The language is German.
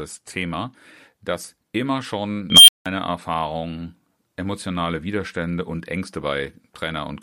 Thema, das immer schon meiner Erfahrung emotionale Widerstände und Ängste bei Trainer und